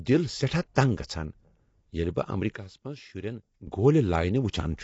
دل سٮ۪ٹھاہ تنٛگ گژھان ییٚلہ بہٕ امریكاہس منز شٗرین گولہِ لاینہِ وٗچھان